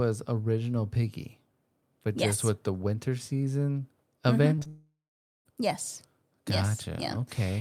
was original Piggy, but yes. just with the winter season mm-hmm. event mm-hmm. Yes. Gotcha. Yes. Yeah. Okay.